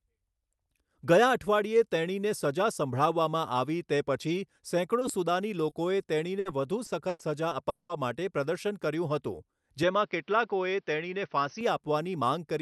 ગયા અઠવાડિયે તેણીને સજા સંભળાવવામાં આવી તે પછી, સેંકડો સુદાની લોકોએ તેણીને વધું સખત સજા અપાવવા માટે પ્રદર્શન કર્યું હતું, જેમાં કેટલાકોએ તેણીને ફાંસી આપવાની માંગ